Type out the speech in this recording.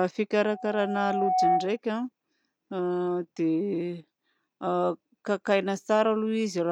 fikarakarana lojy ndraika dia kakaina tsara aloha izy. Raha